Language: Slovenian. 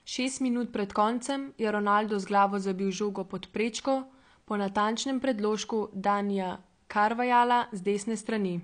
Šest minut pred koncem je Ronaldo z glavo zabil žogo pod prečko po natančnem predložku Danija Carvajala z desne strani.